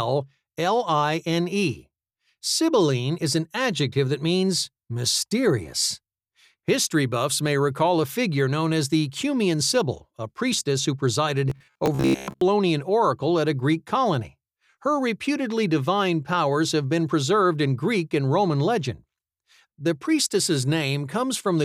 L L I N E. Sibylline is an adjective that means mysterious. History buffs may recall a figure known as the Cumaean Sibyl, a priestess who presided over the Apollonian oracle at a Greek colony. Her reputedly divine powers have been preserved in Greek and Roman legend. The priestess's name comes from the